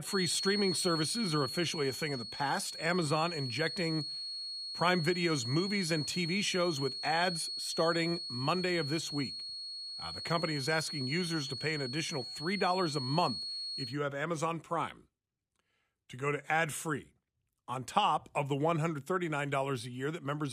free streaming services are officially a thing of the past. Amazon injecting Prime Video's movies and TV shows with ads starting Monday of this week. Uh, the company is asking users to pay an additional $3 a month if you have Amazon Prime to go to ad free on top of the $139 a year that members